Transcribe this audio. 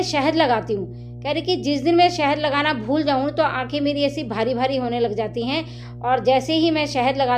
शहद लगाती हूँ कह रही कि जिस दिन मैं शहद लगाना भूल जाऊँ तो आँखें मेरी ऐसी भारी भारी होने लग जाती हैं और जैसे ही मैं शहद लगाती